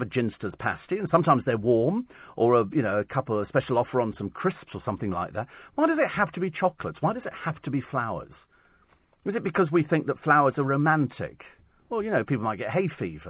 a ginster's pasty, and sometimes they're warm, or a you know a couple of special offer on some crisps or something like that. Why does it have to be chocolates? Why does it have to be flowers? Is it because we think that flowers are romantic? Well, you know, people might get hay fever